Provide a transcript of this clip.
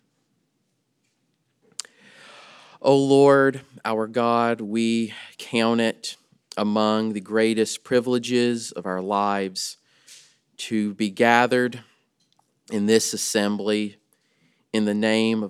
O Lord, our God, we count it among the greatest privileges of our lives to be gathered in this assembly in the name of